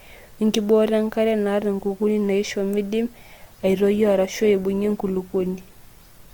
wenkibooto enkare naata nkukuni naishiu neidim aitoyi arashu ebungie enkulukuoni.